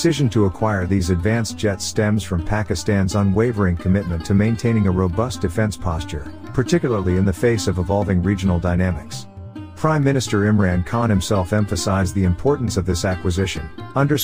decision to acquire these advanced jets stems from Pakistan's unwavering commitment to maintaining a robust defense posture, particularly in the face of evolving regional dynamics. Prime Minister Imran Khan himself emphasized the importance of this acquisition,